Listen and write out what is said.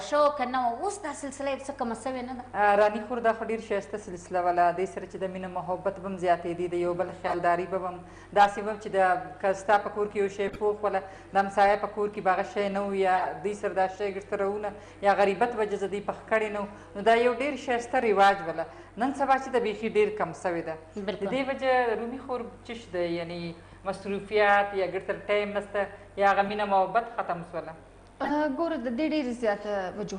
که نه اوس دا سلسله څه کمه سوې نه ده رانی خور دا خو ډېر ښایسته سلسله وله دې سره چې د مینه محبت به هم زیاتېدي د یو بل خیالداري به هم داسې به چې د که ستا په کور کې یو شی پوخ وله د همسایه په کور کې به هغه شی نه یا دوی سره دا شی ګرته راونه یا غریبت وجه زه دوی پخ کړی نه نو دا یو ډېر ښایسته رواج وله نن سبا چې د بیخي ډېر کم سوې ده د دې وجه رومي خور چش ده یعنی مصروفیات یا ګر سره ټایم نشته یا هغه مینه محبت ختم شوله ګوره د دې ډېر زیات